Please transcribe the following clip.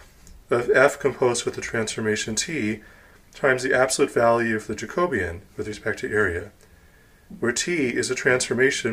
of f composed with the transformation t times the absolute value of the Jacobian with respect to area, where t is a transformation